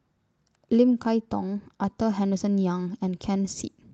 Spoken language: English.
Lim Kay Tong Arthur Henderson Young and Ken Seet